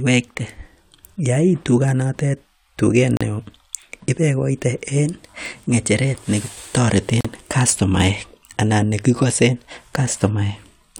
akiwekte. yait tuget nitet, tuget neoo ibekoite en ng'echeret noton nekitoreten kastomaek anan nekikasen kastomaek